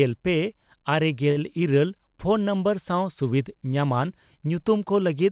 ,ᱜᱮᱞ ᱯᱮ ,ᱟᱨᱮᱜᱮᱞ ᱤᱨᱟᱹᱞ ᱯᱷᱚᱱ ᱱᱚᱢᱵᱚᱨ ᱥᱟᱣ ᱥᱩᱵᱤᱫᱷ ᱧᱟᱢᱟᱱ ᱧᱩᱛᱩᱢ ᱠᱚ ᱞᱟᱹᱜᱤᱫ